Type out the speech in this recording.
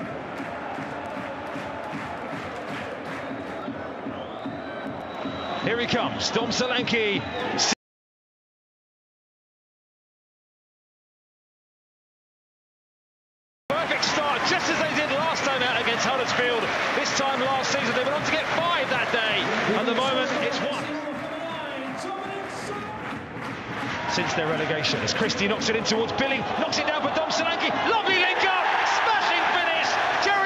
Here he comes. Dom Solanke sends perfect start, just as they did last time out against Huddersfield. This time last season, they went on to get five that day. At the moment, it's one. Since their relegation, as Christie knocks it in towards Billing, knocks it down for Dom Solanke. Lovely link up!